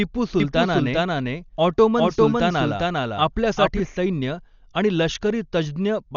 टिपू सुलतानाने ऑटोमन सुलतानाला आपल्यासाठी सैन्य आणि लष्करी तज्ज्ञ